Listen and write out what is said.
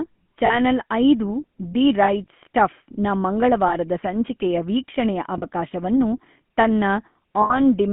channel ಐದು the right ಸ್ಟಫ್‌ನ ಮಂಗಳವಾರದ ಸಂಚಿಕೆಯ ವಿಕ್ಷಣೆಯ ಅವಕಾಶವನ್ನು ತನ್ನ ಆನ್‌